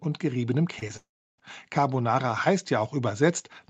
und geriebenem Käse Carbonara heißt ja auch übersetzt nach